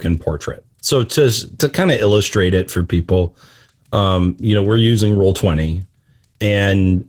portrait. So to to kind of illustrate it for people, um, you know, we're using Roll Twenty, and